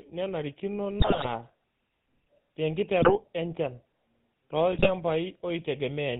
nenarikino naa tenkiteru enchan toolchambai oitegemea